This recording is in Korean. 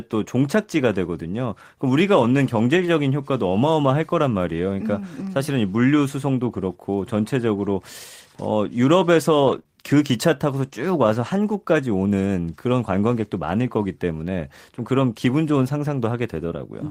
또 종착지가 되거든요. 그럼 우리가 얻는 경제적인 효과도 어마어마할 거란 말이에요. 그러니까 음, 음. 사실은 이 물류 수송도 그렇고 전체적으로 어 유럽에서 그 기차 타고서 쭉 와서 한국까지 오는 그런 관광객도 많을 거기 때문에 좀 그런 기분 좋은 상상도 하게 되더라고요.